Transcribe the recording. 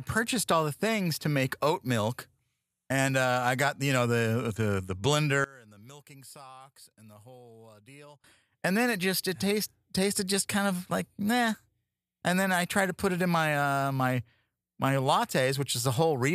purchased all the things to make oat milk, and uh, I got you know the, the the blender and the milking socks and the whole uh, deal, and then it just it tasted just kind of like nah and then I try to put it in my uh, my my lattes, which is the whole